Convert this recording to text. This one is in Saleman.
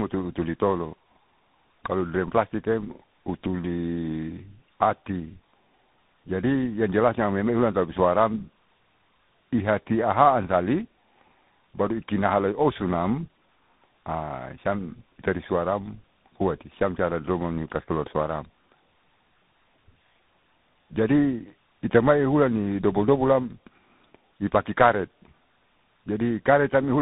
hutulitolo. Kalo deng plastikem hutuliati jadi yang jelasnya amoi melantapisuara am ihatiahalan sali baru ikinahalai osonam siam tati suaran am kuati siam cararumani kasih kaluar suara am. Jadi hitamai hulani dobol dobol am i pake karet jadi karet am